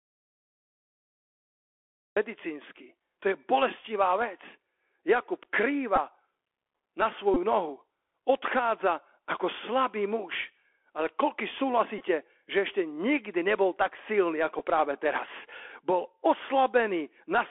medicínsky. To je bolestivá vec. Jakub krýva na svoju nohu, odchádza ako slabý muž. Ale koľko súhlasíte, že ešte nikdy nebol tak silný ako práve teraz. Bol oslabený na